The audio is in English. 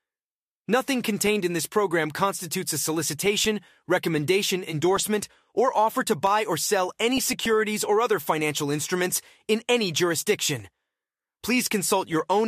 Nothing contained in this program constitutes a solicitation, recommendation, endorsement, or offer to buy or sell any securities or other financial instruments in any jurisdiction. Please consult your own